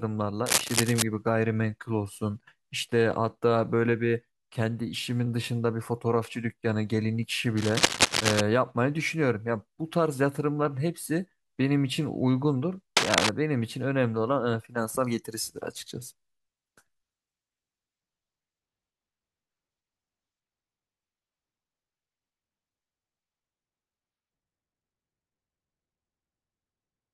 yatırımlarla işte dediğim gibi gayrimenkul olsun işte hatta böyle bir kendi işimin dışında bir fotoğrafçı dükkanı gelinlik işi bile e, yapmayı düşünüyorum. Ya bu tarz yatırımların hepsi benim için uygundur. Yani benim için önemli olan e, finansal getirisidir açıkçası.